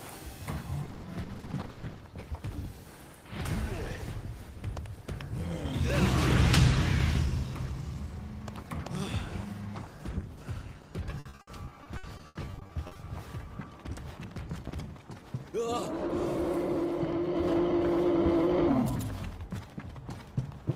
大哥